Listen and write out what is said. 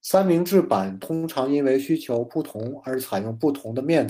三明治板通常因为需求不同而采用不同的面